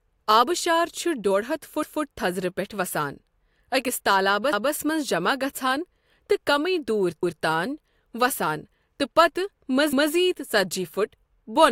آبشار چُھ ڈۄڈ ہتھ فُٹ تَھزرٕ پٮ۪ٹھہٕ وسان، أکِس تالابَس مَنٛز جَمَع گَژھان تہٕ کَمٕی دوُر تان وسان تہٕ پَتہٕ مزید ژتجی فُٹ بون